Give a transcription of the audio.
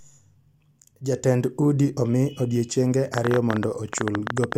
Jatend udi omi odiechienge ariyo mondo ochul gobene